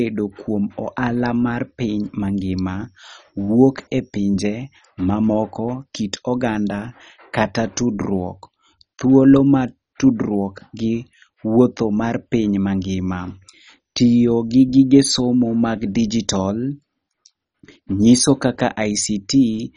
bedo kuom ohala mar piny mangima, wuok e pinje mamoko ,kit oganda kata tudruok . Thuolo mar tudruok gi wuotho mar piny mangima. Tiyo gi gige somo mag dijitol ,nyiso kaka ICT